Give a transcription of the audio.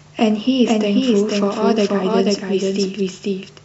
and he is thankful for all the guidance received